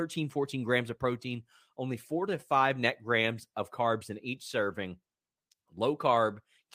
13, 14 grams of protein, only four to five net grams of carbs in each serving. Low carb,